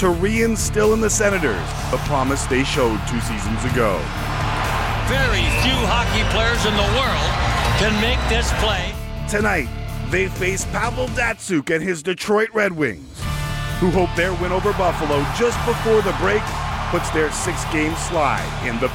to reinstill in the Senators the promise they showed two seasons ago. Very few hockey players in the world can make this play. Tonight, they face Pavel Datsyuk and his Detroit Red Wings, who hope their win over Buffalo just before the break puts their six game slide in the